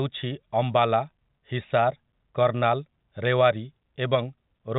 ହେଉଛି ଅମ୍ବାଲା, ହିସାର୍, କର୍ଣ୍ଣାଲ୍, ରେୱାରୀ ଏବଂ